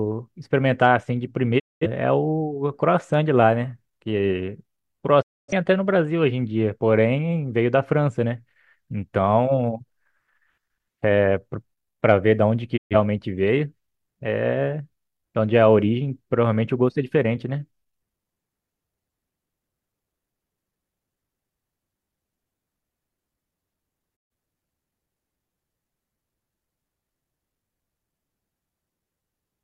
experimentar assim de primeira é o croissant de lá, né? Que croissant tem até no Brasil hoje em dia, porém veio da França, né? Então, é para ver da onde que realmente veio, é de onde é a origem, provavelmente o gosto é diferente, né?